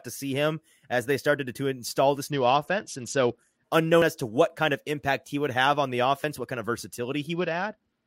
to see him as they started to, install this new offense. And so, unknown as to what kind of impact he would have on the offense, what kind of versatility he would add.